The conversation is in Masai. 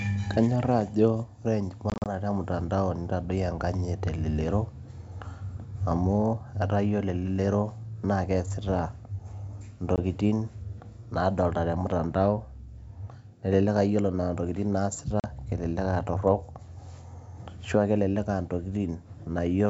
kanyorraa ajo ore emponaroto e mtandao nitadoyie enkanyit telelero amu etaa yiolo elelero naa keesita intokitin naadolta te mtandao nelelek uh, yiolo nena tokitin naasita kelelek aa torrok ashua kelelek aa ntokitin naayiolo